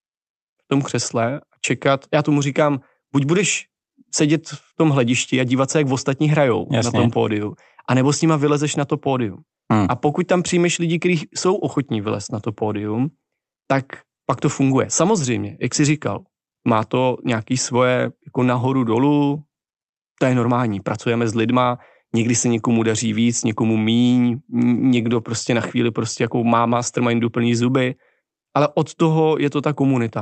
v tom křesle a čekat. Já tomu říkám, buď budeš sedět v tom hledišti a dívat se, jak ostatní hrajou Jasně. na tom pódiu, anebo s nima vylezeš na to pódium. Hmm. A pokud tam přijmeš lidi, kteří jsou ochotní vylezt na to pódium, tak pak to funguje. Samozřejmě, jak jsi říkal, má to nějaký svoje jako nahoru dolů, to je normální, pracujeme s lidma, někdy se někomu daří víc, někomu míň, někdo prostě na chvíli prostě jako má mastermind plný zuby, ale od toho je to ta komunita,